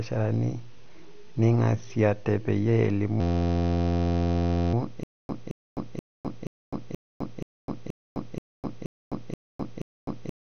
ibiasharani neingasiate peyie elimu